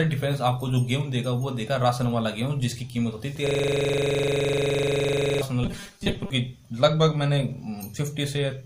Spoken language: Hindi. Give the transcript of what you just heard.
डिफरेंस आपको जो गेहूँ देगा वो देगा राशन वाला गेहूँ जिसकी कीमत होती है तेरह पर्सनल जयपुर की लगभग मैंने फिफ्टी से